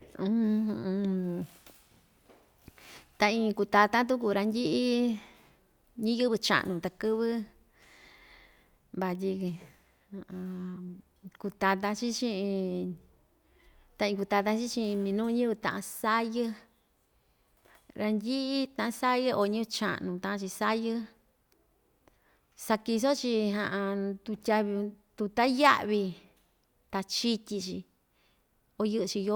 ta iin kutatan tuku randyi'i ñiyɨvɨ cha'nu takɨ́vɨ vatyi kutatan‑chi chi'in ta iin kutatan‑chi chi'in iin minu ñɨvɨ ta'an sayɨ randyi'i ta'an sayɨ o ñɨvɨ cha'nu ta'an‑chi sayɨ sakiso‑chi ndutya ya'vi ta chityi‑chi o yɨ'ɨ‑chi